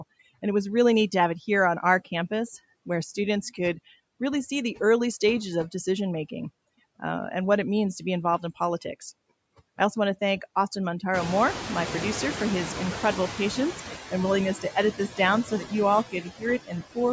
And it was really neat to have it here on our campus, where students could really see the early stages of decision making uh, and what it means to be involved in politics. I also want to thank Austin Montaro Moore, my producer, for his incredible patience and willingness to edit this down so that you all could hear it in four